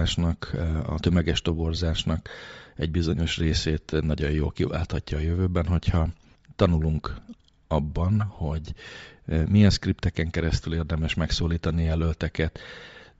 eh, a tömeges toborzásnak egy bizonyos részét nagyon jól kiválthatja a jövőben, hogyha tanulunk abban, hogy eh, milyen skripteken keresztül érdemes megszólítani jelölteket.